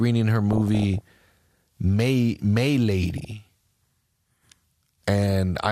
screening her movie May May Lady and I